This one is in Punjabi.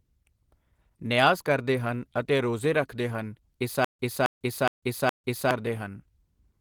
ਨਿਆਜ਼ ਕਰਦੇ ਹਨ ਅਤੇ ਰੋਜ਼ੇ ਰੱਖਦੇ ਹਨ ਈਸਾਈ ਕਰਦੇ ਹਨ।